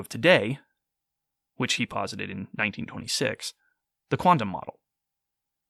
of today, which he posited in 1926, the quantum model.